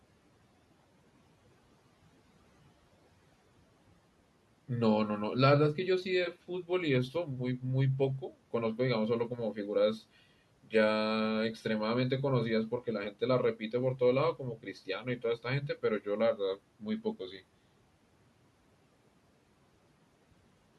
No, no, no. La verdad es que yo sí de fútbol y esto muy, muy poco. Conozco, digamos, solo como figuras ya extremadamente conocidas porque la gente las repite por todo lado, como Cristiano y toda esta gente, pero yo la verdad muy poco sí.